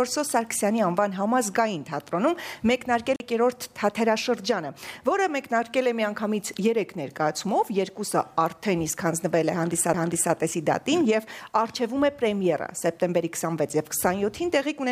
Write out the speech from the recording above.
որ Սո Սարգսյանի անվան համազգային թատրոնում մեկնարկել 33-րդ թաթերաշրջանը, որը մեկնարկել է միանգամից 3 ներկայացումով, երկուսը արդեն իսկ հանձնվել է հանդիսատեսի դատին եւ արժևում է պրեմիերա սեպտեմբերի 26 եւ 27-ին տեղի